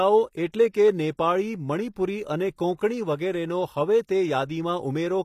એટલે કે નેપાળી, મણીપુરી અને કોંકણી વગેરેનો હવે તે યાદીમાં ઉમેરો